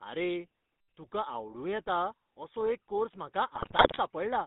आरे, तुकां आवडूं येता असो एक कोर्स म्हाका आतांच सांपडला.